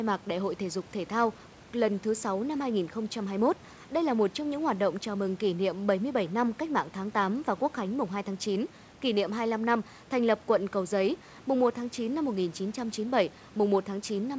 mạc Đại hội thể dục thể thao lần thứ 6 năm 2021. Đây là một trong những hoạt động chào mừng kỷ niệm 77 năm Cách mạng tháng 8 và Quốc khánh mùng 2 tháng 9, kỷ niệm 25 năm thành lập quận Cầu Giấy, mùng 1 tháng 9 năm 1997, mùng 1 tháng 9 năm